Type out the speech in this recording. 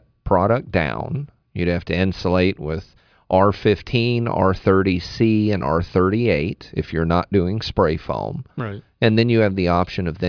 product down. You'd have to insulate with R15, R30C, and R38 if you're not doing spray foam. Right. And then you have the option of then